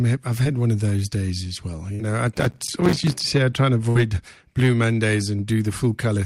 ha- I've had one of those days as well. You know, I, I always used to say I try and avoid Blue Mondays and do the full color